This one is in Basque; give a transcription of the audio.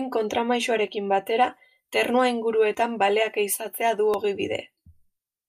kontramaisuarekin batera, Ternua inguruetan baleak ehizatzea du ogibide.